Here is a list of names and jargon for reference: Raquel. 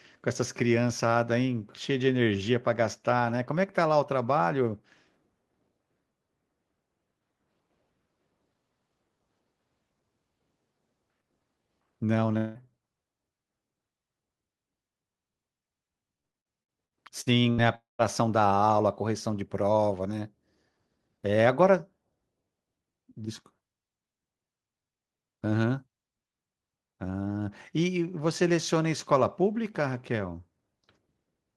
com essas criançadas, hein? Cheia de energia para gastar, né? Como é que tá lá o trabalho? Não, né? Sim, né? A preparação da aula, a correção de prova, né? É, agora. Desculpa. Aham. Ah. E você leciona em escola pública, Raquel?